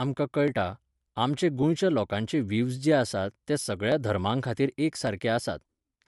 आमकां कळटा, आमचे गोंयच्या लोकांचे व्हीव्ज जे आसात ते सगळ्या धर्मां खातीर एक सारके आसात.